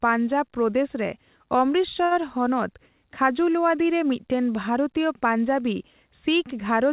ᱯᱟᱧᱡᱟᱵ ᱯᱨᱚᱫᱮᱥᱨᱮ ᱚᱢᱨᱤᱛᱥᱚᱨ ᱦᱚᱱᱚᱛ ᱪᱷᱟᱡᱩᱞᱳᱭᱟᱫᱤ ᱨᱮ ᱢᱤᱫᱴᱟᱝ ᱵᱷᱟᱨᱚᱛᱤᱭᱚ ᱯᱚᱧᱡᱟᱵᱤ ᱥᱤᱠᱷ